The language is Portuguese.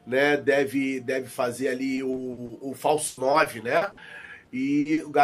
né, deve, deve fazer ali o, o falso 9, né? e o